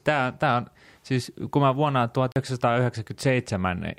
tämä, tää on, siis kun mä vuonna 1997